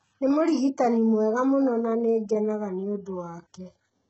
Nĩ mũrigitani mwega mũno na nĩ ngenaga nĩ ũndũ wake.